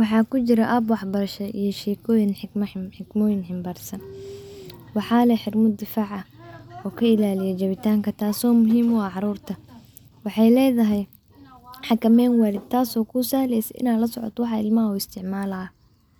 Waxaa kujira app waxbarasha iyo sheekooyin xikmooyin xambarsan waxaa leh xirmad difac ah oo ka ilaaliya jabitanka taaso muhiim u ah carurta waxay leedahay xakamayn waalid taaso ku sahlaysa inaa lasocota waxa ilmaha u isticmaalaya.